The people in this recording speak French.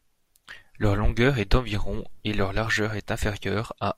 Leur longueur est d'environ et leur largeur est inférieure à